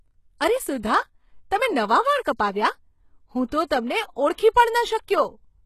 અરે સુધા, તમે નવા વાળ કપાવ્યા! હું તો તમને ઓળખી પણ ન શક્યો!